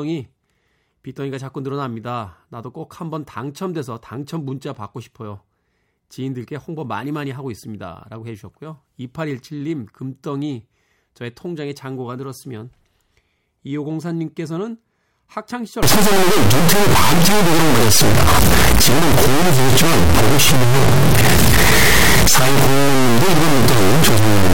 빗덩이가 자꾸 늘어납니다. 나도 꼭 한번 당첨돼서 당첨 문자 받고 싶어요. 지인들께 홍보 많이 많이 하고 있습니다. 라고 해주셨고요. 2817님, 금덩이. 저의 통장에 잔고가 늘었으면. 2504님께서는 학창시절 선생님에게 눈탱이 밤탱이 되도록 맞았습니다. 지금은 고인이 되셨지만 보고 싶네요. 네. 4206님도 1번 눈덩이, 조성익님도